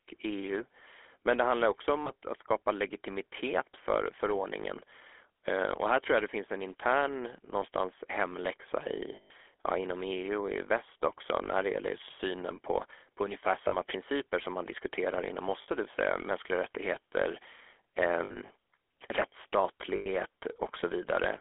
EU. Men det handlar också om att, att skapa legitimitet för, förordningen. Eh, och här tror jag det finns en intern någonstans hemläxa i ja, inom EU och i väst också när det gäller synen på, på ungefär samma principer som man diskuterar inom OSSE, det vill säga mänskliga rättigheter, eh, rättsstatlighet och så vidare.